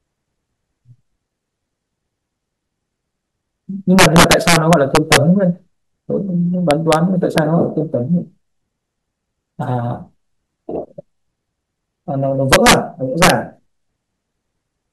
nhưng mà nhưng mà tại sao nó gọi là cơm tấm đây Tôi cũng đoán đoán tại sao nó gọi là cơm tấm nhỉ? à, à nó, nó vỡ à nó vỡ ra à?